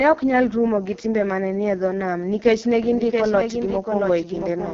ok nyal romo gi timbe ma ne ni e dho nam nikech ne gindiko lochgi mokwongo e kindeno.